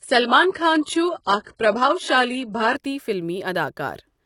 سلمان خان چھُ آكھ پرَبھاو شٰالی بھارتی فِلِمی اَداکار۔